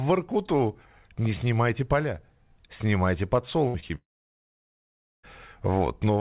Воркуту. Не снимайте поля. Снимайте подсолнухи, Вот, ну,